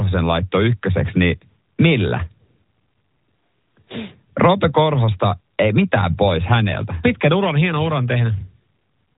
Korhosen laitto ykköseksi, niin millä? Roope Korhosta ei mitään pois häneltä. Pitkän uran, hieno uran tehnyt.